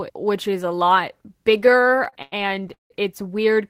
which is a lot bigger and it's weird